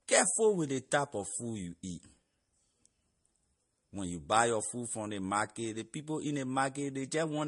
Careful with ley type of food you eat when you buy your food from ley market ley people in ley market ley jeh want